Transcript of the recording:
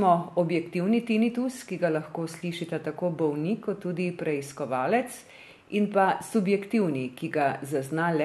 objektivni tinitus, ki ga lahko slišita tako bolnik kot tudi preiskovalec, in pa subjektivni, ki ga zazna